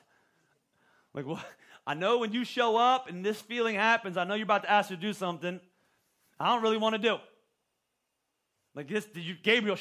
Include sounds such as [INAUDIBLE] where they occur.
[LAUGHS] Like, what? I know when you show up and this feeling happens, I know you're about to ask to do something I don't really want to do. Like this, Gabriel